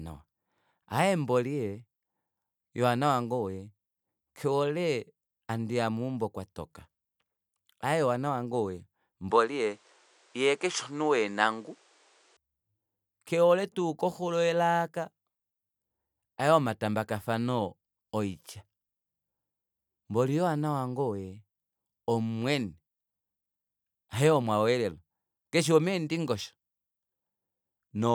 nawa aaye mboli ee johanna wange ou kehole handiya meumbo kwatoka aaye mboli johanna wange ou kefi omunhu weenangu kehole tuu koxulo yelaka haye womatambakafano oiti mboli johanna wange ou omumweni haye womaweelelo keshi womeendingosho